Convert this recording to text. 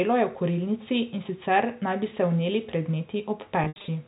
je v kurilnici, in sicer naj bi se vneli predmeti ob peči.